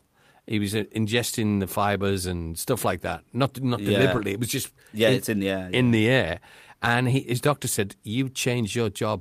he was uh, ingesting the fibers and stuff like that. Not not yeah. deliberately. It was just yeah, in, it's in the air. In the air, and he, his doctor said, "You change your job.